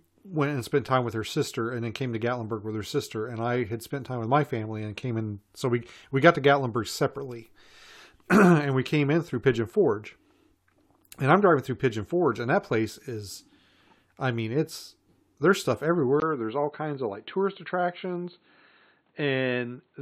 went and spent time with her sister, and then came to Gatlinburg with her sister, and I had spent time with my family, and came in. So we we got to Gatlinburg separately, and we came in through Pigeon Forge, and I'm driving through Pigeon Forge, and that place is, I mean, it's there's stuff everywhere. There's all kinds of like tourist attractions and